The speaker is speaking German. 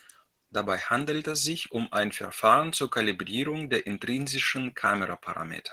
Dabei handelt es sich um ein Verfahren zur Kalibrierung der intrinsischen Kameraparameter.